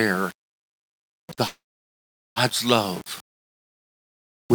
God's love